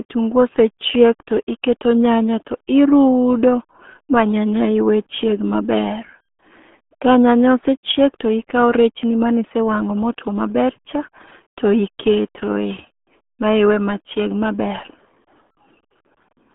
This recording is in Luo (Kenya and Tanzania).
kitungu osechiek to iketo nyanya to irudo ma nyanya iwe chieg maber. Ka nyanya osechiek to ikawo rechni manise wang'o ma otuo maber cha to iketoe ma iwe ochieg maber.